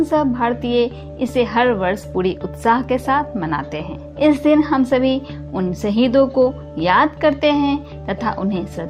सब भारतीय इसे हर वर्ष पूरी उत्साह के साथ मनाते हैं इस दिन हम सभी उन शहीदों को याद करते हैं तथा उन्हें